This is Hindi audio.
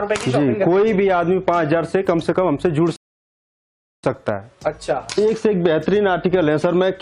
रूपए की कोई भी आदमी पाँच हजार से कम से कम हमसे जुड़ सकता है अच्छा एक से एक बेहतरीन आर्टिकल है सर मैं